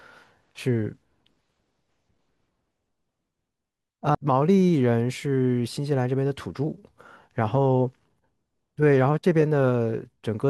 是。呃，毛利人是新西兰这边的土著，然后对，然后这边的整个